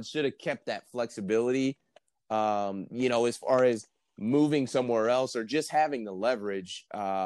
should have kept that flexibility. Um, you know, as far as moving somewhere else or just having the leverage. Um,